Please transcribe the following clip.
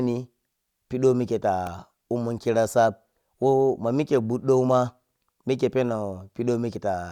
peni pediwho mike ta ummun kira ssap ko mamike guɗɗou ma mike penu pidiwho mike